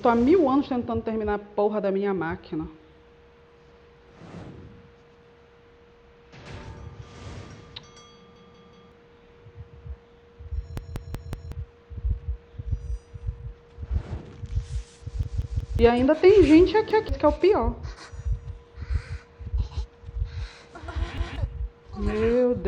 tô há mil anos tentando terminar a porra da minha máquina. E ainda tem gente aqui, esse que é o pior. Meu